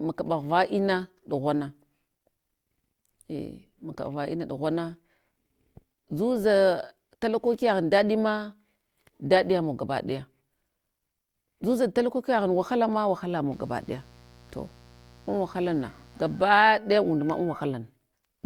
makaɓava ina ɗughana, zuza talakokiyaghun daɗina daɗiya mau gabaɗaya, zuza tala kokiyaghun wahalama, wahalamaw gabaɗaya to an wahalana gabadaya undma an wahala,